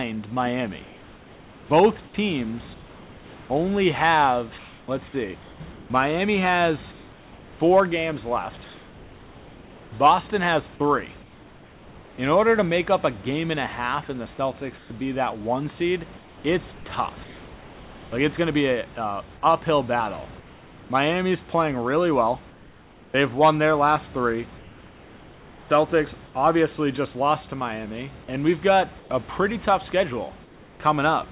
Miami. Both teams only have, let's see, Miami has four games left, Boston has three. In order to make up a game and a half in the Celtics to be that one seed, it's tough. Like it's going to be a uphill battle. Miami's playing really well. They've won their last three. Celtics obviously just lost to Miami, and we've got a pretty tough schedule coming up.